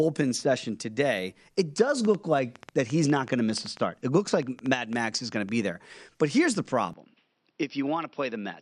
bullpen session today. It does look like that he's not going to miss a start. It looks like Mad Max is going to be there. But here's the problem if you want to play the Mets.